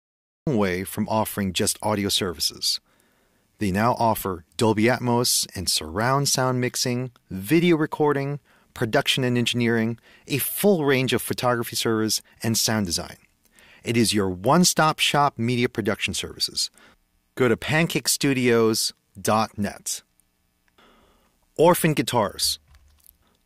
way from offering just audio services. They now offer Dolby Atmos and surround sound mixing, video recording, production and engineering, a full range of photography service, and sound design. It is your one stop shop media production services. Go to pancakestudios.net. Orphan Guitars.